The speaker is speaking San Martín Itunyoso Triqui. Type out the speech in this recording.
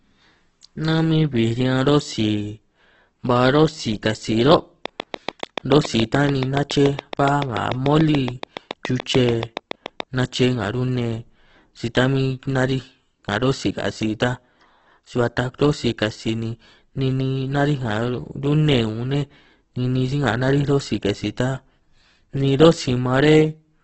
Nan min bij riñan rosi ba rosi katsi roꞌ, rosi tan ni nache ba nga moli chuche nache nga rune si ta bin nariꞌij nga rosi katsi ta, si ba taaj rosi katsi ni ninin narij nga rune un nej, nini si nga nariꞌij rosi katsi ta ni rosi mare